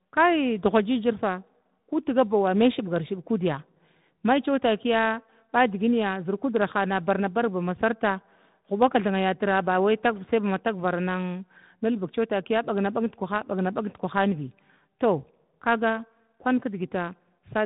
kai duga gigirafa, tigaba mai shibgar shibg kudya mai cewa takiya ba diginya zər kudrahana barna barga ma sarta gwuba kathanga yatira bawai tagvar ta nilbi cewa takiya bagne baga dukuha bi, to kaga kun kidgita sadiga